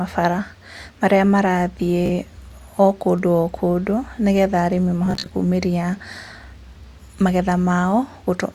mabara marĩa marathiĩ o kũndũ o kũndũ nĩgetha arĩmi mahote kumĩria magetha mao